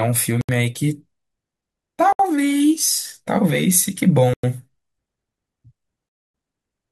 é um filme aí que talvez, talvez fique bom.